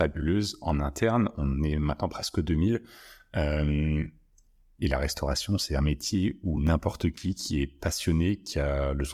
fabuleuse en interne. On est maintenant presque 2000. Euh, et la restauration, c'est un métier où n'importe qui qui est passionné, qui a le